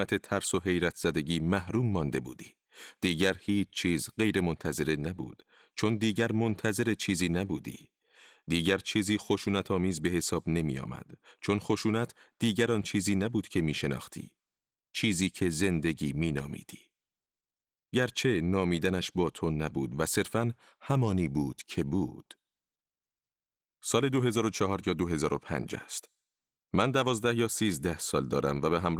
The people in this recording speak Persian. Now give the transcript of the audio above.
ترس و حیرت زدگی محروم مانده بودی دیگر هیچ چیز غیر منتظره نبود چون دیگر منتظر چیزی نبودی دیگر چیزی خشونت آمیز به حساب نمی آمد چون خشونت دیگر آن چیزی نبود که می شناختی چیزی که زندگی می نامیدی گرچه نامیدنش با تو نبود و صرفا همانی بود که بود. سال 2004 یا 2005 است. من دوازده یا سیزده سال دارم و به همراه